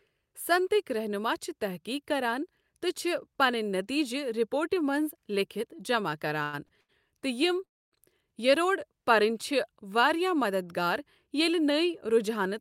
صنعتٕکۍ رہنما چھِ تٔحقیٖق کران تہٕ چھِ پنٕنۍ نٔتیٖجہِ رپورٹہِ منٛز لیٖکھِتھ جمع کران، تہٕ یِمۍ یروڑٕ پرٕنۍ چھِ واریٛاہ مددگار ییٚلہِ نئۍ رجحانہٕ